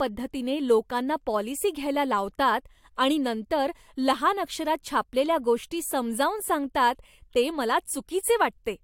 पद्धतीने लोकांना पॉलिसी घ्यायला लावतात आणि नंतर लहान अक्षरात छापलेल्या गोष्टी समजावून सांगतात ते मला चुकीचे वाटते.